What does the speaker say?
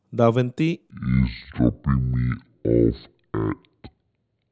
Davante is dropping me off at